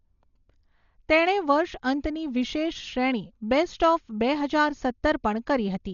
તેણે વર્ષ અંતની વિશેષ શ્રેણી, બેસ્ટ ઓફ બે હજાર સત્તર પણ કરી હતી.